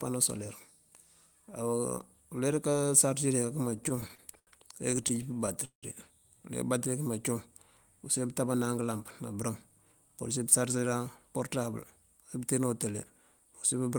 kapanosoler aho uleer wi kasarësiirwi akëmacum eekëţij pëbatëri uleer wi pëbatëri këmacum mpursir pëtabana ŋëlamp na bërëm mpursir pësarsiran portabël na pëtena utele mpursir